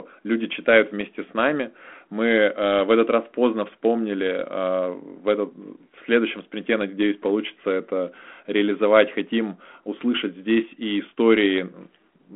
люди читают вместе с нами. Мы э, в этот раз поздно вспомнили, э, в, этот, в следующем спринте, надеюсь, получится это реализовать. Хотим услышать здесь и истории